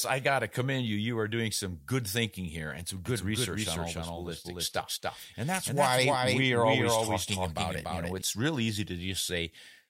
I got to commend you. You are doing some good thinking here and some good research on all this ballistic stuff. And that's why we are always talking about it. You know, it's real easy to just say,